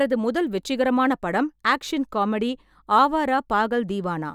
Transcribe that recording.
அவரது முதல் வெற்றிகரமான படம் action comedy, Awara Pagal Deewana.